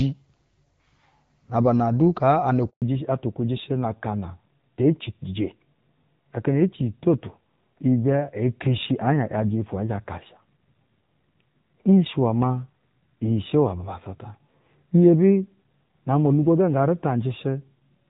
Na aba na du kaa atwa kuje shɛ na akana ee ci kuje. Aka na ee ci utoto, ibɛ ee ksehi ɛɛ hieŋ i’yajɛ ofwo na ɛɛ zhɛ a kasha. Nhenshi iwɛ maa, iyi shɛ iwɛ bubassa ta. Iyebi, na-amɛ olugwo ga nga rɛtanjɛ, ishɛ,